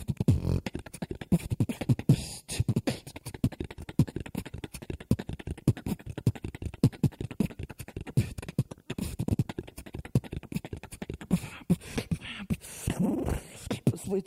Switch.